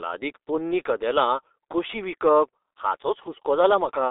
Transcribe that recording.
मोलादीक पोन्नी कदेलां कशीं विकप हाचोच हुस्को जालां म्हाका.